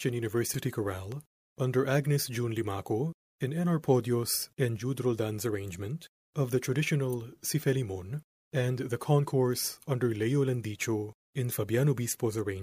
University Chorale under Agnes June Limaco in Enar Podios and Jude Roldan's arrangement of the traditional Si Filemon and the concourse under Leo Landicho in Fabiano Bispo's